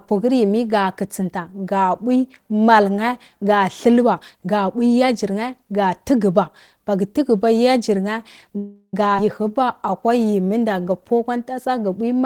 pukur yimmi gra kitinba gra pwi yimmir neh dulhba ga pwi yajrnheh ga tuguba magu tuguba gijrnlel ga yihuba akwa yimin nda go pwi akwa ntasan nhoh